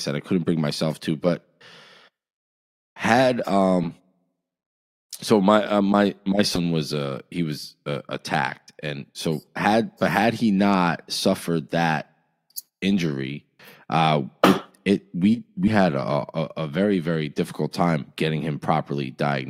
said i couldn't bring myself to but had um so my uh, my my son was uh he was uh, attacked and so had but had he not suffered that injury uh it, we we had a, a, a, very very difficult time getting him properly diagnosed